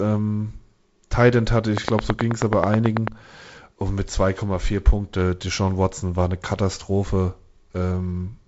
ähm, Tight End hatte. Ich glaube, so ging es aber einigen. Und mit 2,4 Punkte, Deshaun Watson war eine Katastrophe. Ähm,